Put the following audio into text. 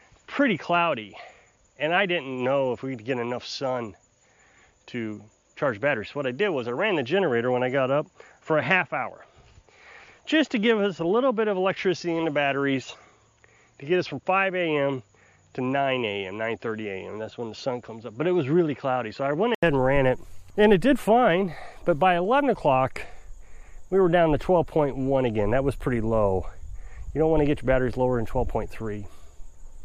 pretty cloudy and I didn't know if we'd get enough sun to charge batteries. So what I did was I ran the generator when I got up for a half hour just to give us a little bit of electricity in the batteries to get us from 5 a.m. to 9 a.m., 9.30 a.m. That's when the sun comes up. But it was really cloudy. So I went ahead and ran it and it did fine, but by 11 o'clock, we were down to 12.1 again. That was pretty low. You don't want to get your batteries lower than 12.3.